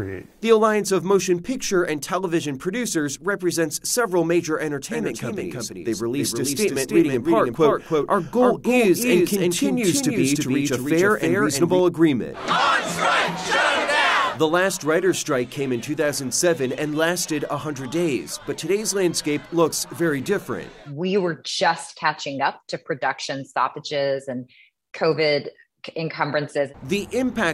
create. The Alliance of Motion Picture and Television Producers represents several major entertainment companies. They've released a statement reading in part, quote, "Our goal is and continues to be to reach a fair and reasonable agreement." On strike! The last writer's strike came in 2007 and lasted 100 days, but today's landscape looks very different. We were just catching up to production stoppages and COVID encumbrances. The impact